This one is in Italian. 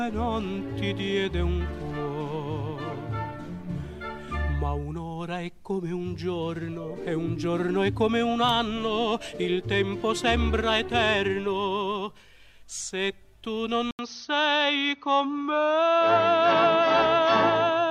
e non ti diede un cuore. Ma un'ora è come un giorno, e un giorno è come un anno, il tempo sembra eterno. Se tu non sei con me,